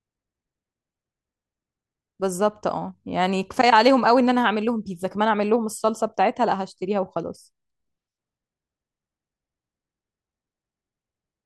بالظبط اه يعني كفاية عليهم قوي ان انا هعمل لهم بيتزا كمان اعمل لهم الصلصة بتاعتها لا هشتريها وخلاص